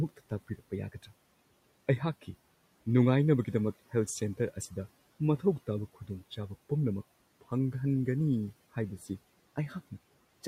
ꯑꯃꯨꯛꯇ ꯇꯥꯛꯄꯤꯔꯛꯄ ꯌꯥꯒꯗ꯭ꯔꯥ? ꯑꯩꯍꯥꯛꯀꯤ ꯅꯨꯡꯉꯥꯏꯅꯕꯒꯤꯗꯃꯛ ꯍꯦꯜꯊ ꯁꯦꯟꯇꯔ ꯑꯁꯤꯗ ꯃꯊꯧ ꯇꯥꯕ ꯈꯨꯗꯣꯡꯆꯥꯕ ꯄꯨꯝꯅꯃꯛ ꯐꯪꯍꯟꯒꯅꯤ ꯍꯥꯏꯕꯁꯤ ꯑꯩꯍꯥꯛꯅ